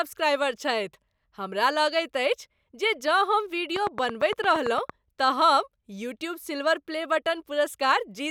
Subscriber छथि। हमरा लगैत अछि जे जँ हम वीडियो बनबैत रहलहुँ तँ हम "यूट्यूब सिल्वर प्ले बटन" पुरस्कार